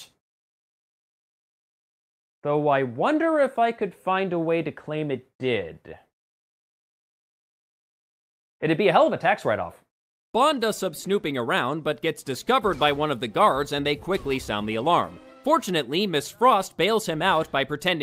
Though I wonder if I could find a way to claim it did. It'd be a hell of a tax write-off. Bond does some snooping around, but gets discovered by one of the guards and they quickly sound the alarm. Fortunately, Miss Frost bails him out by pretending